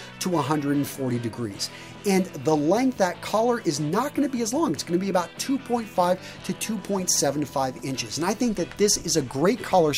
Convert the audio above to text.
to 140 degrees and the length, that collar is not going to be as long. It's going to be about 2.5 to 2.75 inches. And I think that this is a great collar